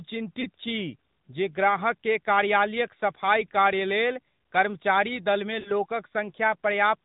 चिन्तित छी जे ग्राहक केर कार्यालयक सफाइ कार्य लेल कर्मचारी दलमे लोकक सँख्या पर्याप्त